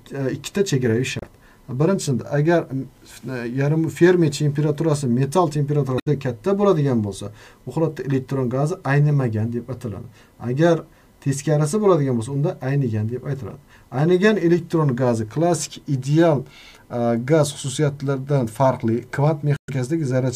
ikkita chegaraviy shart birinchidan agar e, yarim fermi temperaturasi metal temperaturasidan juda katta bo'ladigan bo'lsa bu holatda elektron gazi aynimagan deb ataladi agar teskarisi bo'ladigan bo'lsa unda aynigan deb aytiladi aynigan elektron gazi klassik ideal uh, gaz xususiyatlaridan farqli kvant mexanikasidagi